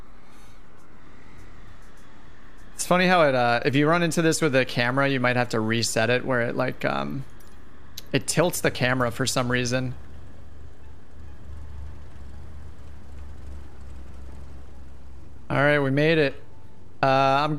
It's funny how it uh, if you run into this with a camera, you might have to reset it where it like um, it tilts the camera for some reason. All right, we made it. Uh, I'm